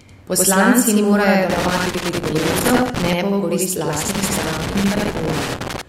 Poslanci morajo delovati v prid volilcev, ne pa v korist lastnih strank in tajkunov.